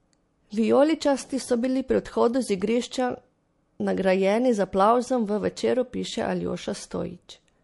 Vijoličasti so bili pri odhodu z igrišča nagrajeni z aplavzom, v Večeru piše Aljoša Stojič.